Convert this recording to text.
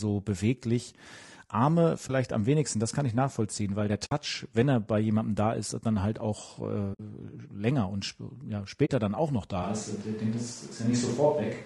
so beweglich. Arme vielleicht am wenigsten, das kann ich nachvollziehen, weil der Touch, wenn er bei jemandem da ist, dann halt auch äh, länger und sp ja, später dann auch noch da ist. Das ist ja nicht sofort weg.